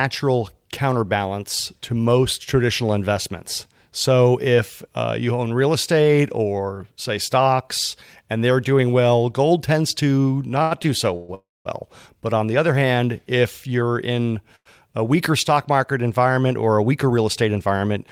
natural counterbalance to most traditional investments. So if uh, you own real estate or say stocks and they're doing well, gold tends to not do so well. But on the other hand, if you're in a weaker stock market environment or a weaker real estate environment,